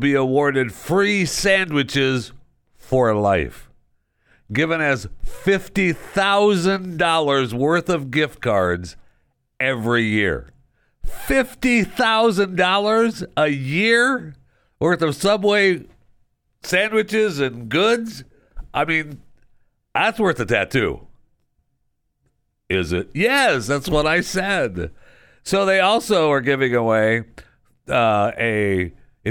be awarded free sandwiches for life, given as $50,000 worth of gift cards every year. $50,000 a year worth of Subway sandwiches and goods. I mean, that's worth a tattoo. Is it? Yes, that's what I said. So they also are giving away uh, a if